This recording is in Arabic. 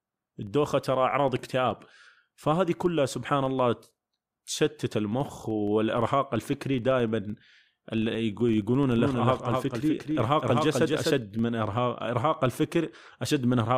الدوخه ترى اعراض اكتئاب فهذه كلها سبحان الله تشتت المخ والارهاق الفكري دائما يقولون الارهاق الفكري ارهاق الجسد اشد من ارهاق ارهاق الفكر اشد من ارهاق